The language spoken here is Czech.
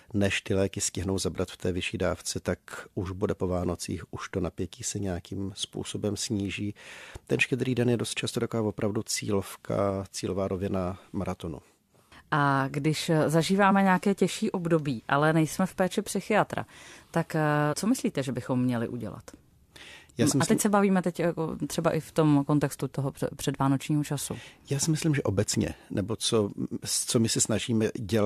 než ty léky stihnou zabrat v té vyšší dávce, tak už bude po Vánocích, už to napětí se nějakým způsobem sníží. Ten štědrý den je dost často taková opravdu cílovka, cílová rovina maratonu. A když eh, zažíváme nějaké těžší období, ale nejsme v péči psychiatra, tak eh, co myslíte, že bychom měli udělat? Já hm, si myslím, a teď se bavíme teď eh, jako třeba i v tom kontextu toho předvánočního času. Já si myslím, že obecně, nebo co, co my se snažíme dělat